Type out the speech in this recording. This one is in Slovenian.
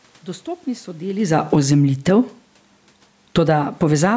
Dostopni so deli za ozemljitev, toda povezava